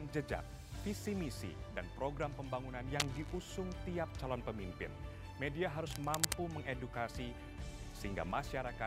jejak, visi misi, dan program pembangunan yang diusung tiap calon pemimpin. Media harus mampu mengedukasi sehingga masyarakat